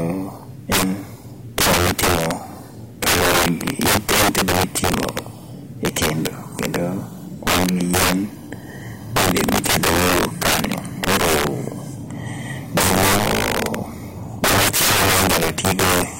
en tedo mitimo kaluore gi, en tedo mitimo ekendo. Kendo wangi yien bende mi tedogo kanyo. Koroo gimoroo gima chielo minyalo ti go